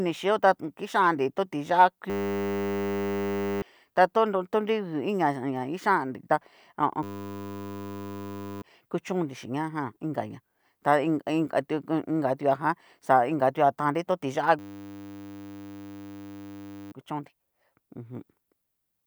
inixhiyo ta kixannri, to ti ya'a kui'i ta tonro tu nri ngu iin ña-ña kixannri ta ha a an. kuchónnri chin ñajan inkaña ta in- in inkatu ho o on inkatuajan xa ingatua tannri, to ti yá'a kuchónnri u jum.